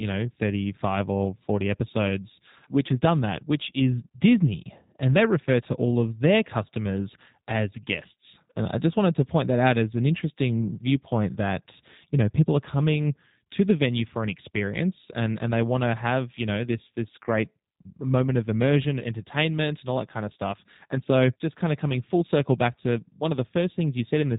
you know, 35 or 40 episodes, which has done that, which is Disney and they refer to all of their customers as guests. And I just wanted to point that out as an interesting viewpoint that, you know, people are coming to the venue for an experience and and they want to have, you know, this this great moment of immersion, entertainment, and all that kind of stuff. And so, just kind of coming full circle back to one of the first things you said in this